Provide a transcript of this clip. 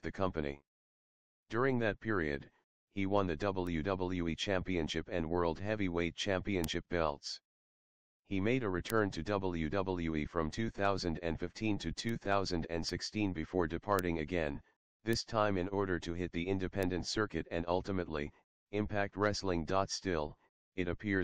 the company. During that period, he won the WWE Championship and World Heavyweight Championship belts. He made a return to WWE from 2015 to 2016 before departing again, this time in order to hit the independent circuit and ultimately, Impact Wrestling. Still, it appears